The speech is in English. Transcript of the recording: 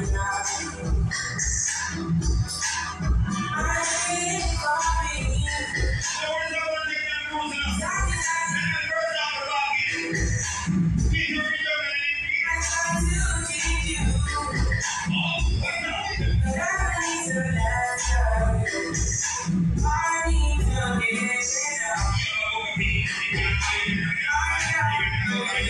you.